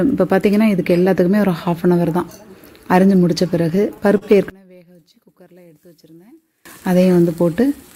பெரும் இப்போ பார்த்திங்கன்னா இதுக்கு எல்லாத்துக்குமே ஒரு ஹாஃப் அன் ஹவர் தான் அரிஞ்சு முடித்த பிறகு பருப்பு ஏற்கனவே வேக வச்சு குக்கரில் எடுத்து வச்சுருந்தேன் அதையும் வந்து போட்டு